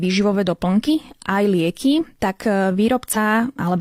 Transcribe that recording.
výživové doplnky, aj lieky, tak e, výrobca alebo